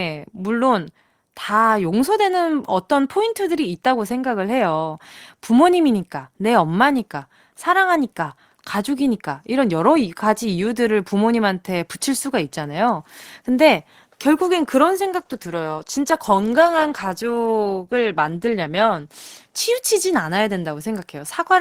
물론 다 용서되는 어떤 포인트들이 있다고 생각을 해요. 부모님이니까, 내 엄마니까, 사랑하니까, 가족이니까, 이런 여러 가지 이유들을 부모님한테 붙일 수가 있잖아요. 근데 결국엔 그런 생각도 들어요. 진짜 건강한 가족을 만들려면 치우치진 않아야 된다고 생각해요. 사과를